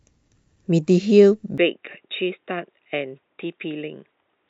Mediheal Bake Cheese Tart and T P Link